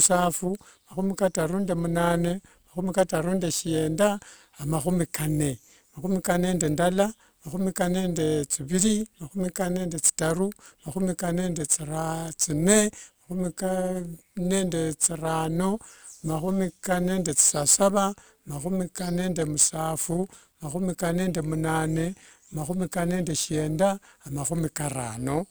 musaphu, makhumi kataru nde munane makhumi kataru nde shienda amakhumi kanne makhumi kanne nde ndala, makhumi kanne nde thiviri, makhumi kanne nde thira thirano makhumi thirano makhumi kanne nde thisasava makhumi kanne nde musaphu makhumi kanne nde munane makhumi kanne nde shienda amakhumi karano.